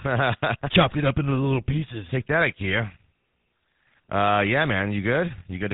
Chopped it up into little pieces. Take that, IKEA. Uh, yeah, man. You good? You good